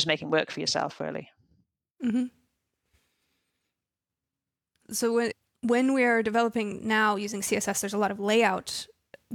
making work for yourself really. Mm-hmm. So when when we are developing now using CSS, there's a lot of layout